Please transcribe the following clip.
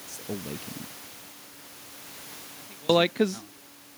"It's Awakening." I think. I think. Well, like because, oh.